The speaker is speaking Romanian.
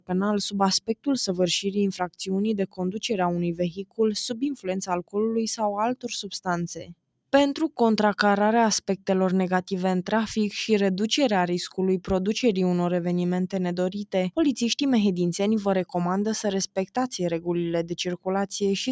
penal sub aspectul săvârșirii infracțiunii de conducerea unui vehicul sub influența alcoolului sau altor substanțe pentru contracararea aspectelor negative în trafic și reducerea riscului producerii unor evenimente nedorite, polițiștii mehedințeni vă recomandă să respectați regulile de circulație și